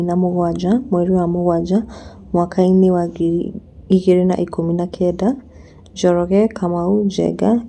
na mũgwanja mweri wa mũgwanja mwakainĩ wa ngiri igĩrĩ na ikũmi na kenda:Njoroge, Kamau, Njenga,